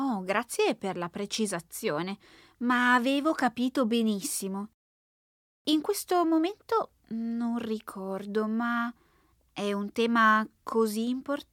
Oh, grazie per la precisazione, ma avevo capito benissimo. In questo momento non ricordo, ma è un tema così